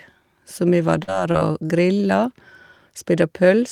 Så vi var der og grilla, spidda pølser.